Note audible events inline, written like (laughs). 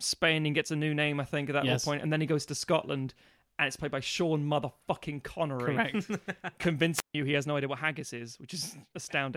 Spain and gets a new name, I think, at that yes. point, and then he goes to Scotland. And it's played by Sean motherfucking Connery, Correct. (laughs) convincing you he has no idea what haggis is, which is astounding.